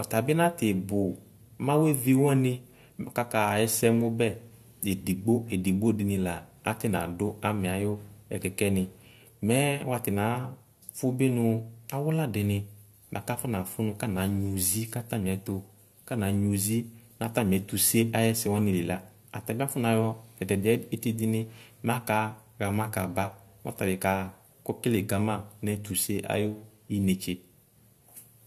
ɔtabi nati bʋu maweir wani kakaxa ɛsɛmʋbɛ edigbo edigbo ami la atinadʋ amɛ ayʋ kʋkɛni mɛ watinafʋ bi nʋ awʋ la dini bʋakʋ afɔ nafʋ nʋ kananyʋɛ ʋzi katamiɛtu kananyʋɛ uzi katami etʋse ayɛsɛ wani li la atabi afɔ nayɔ tɛtɛdiɛ itidini makaxa makaba mɔtabi kɔkele Kama nɛtʋse ayʋ instar.